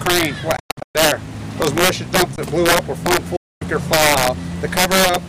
Ukraine, what happened there. Those militia dumps that blew up were pumped full nuclear fallout. The cover-up